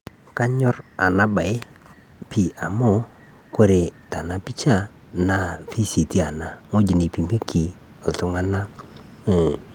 Kanyorr anabaye piii amuu kore tanapisha naa kesetii ana, ngoji naipimieki iltungana